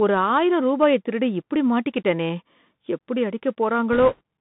ஒரு ஆயிரம் ரூபாய திருடி இப்படி மாட்டிக்கிட்டனே, எப்படி அடிக்க போறாங்களோ?